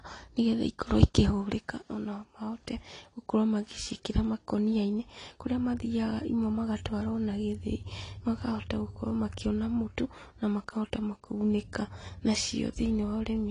nĩgetha ikorwo ikĩhũrĩka, ona mahote gũkorwo magĩciĩkĩra makũnia-inĩ, kũrĩa mathiaga imwe magatwara ona gĩthĩi, makahota gũkorwo makĩona mũtu, na makahota kũgunĩka nacio thĩiniĩ wa